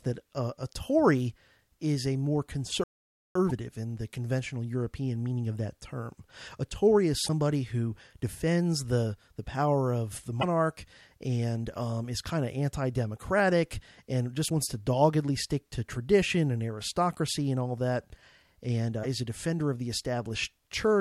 that a, a Tory is a more conservative in the conventional European meaning of that term. A Tory is somebody who defends the, the power of the monarch and um, is kind of anti democratic and just wants to doggedly stick to tradition and aristocracy and all that, and uh, is a defender of the established church,